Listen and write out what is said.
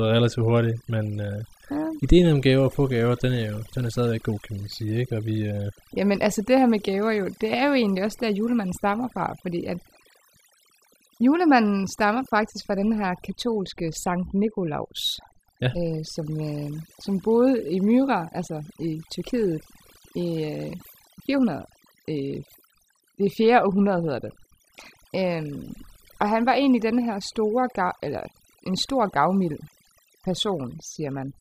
relativt hurtigt, men... Øh, Ja. Ideen om gaver og få gaver, den er jo den er stadigvæk god, kan man sige, ikke? Og vi, øh... Jamen, altså det her med gaver jo, det er jo egentlig også der, julemanden stammer fra, fordi at julemanden stammer faktisk fra den her katolske Sankt Nikolaus, ja. øh, som, øh, som boede i Myra, altså i Tyrkiet, i øh, 400, øh, det 4. århundrede hedder det. Øh, og han var egentlig den her store, gav, eller en stor gavmild person, siger man.